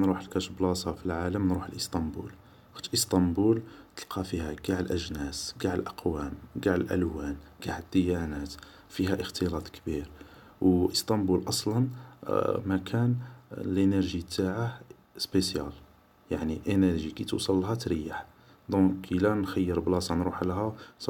نروح لكاش بلاصة في العالم نروح ل اسطنبول خاطش اسطنبول تلقى فيها قاع الاجناس ڨاع الاقوام قاع الالوان ڨاع الديانات فيها اختلاط كبير و اسطنبول أصلا مكان لنرجي تاعه سبيسيال يعني انرجي كي توصلها تريح دونك إلا نخير بلاصة نروحلها سا